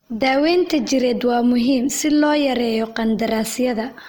Daaweynta jireed waa muhiim si loo yareeyo qandaraasyada.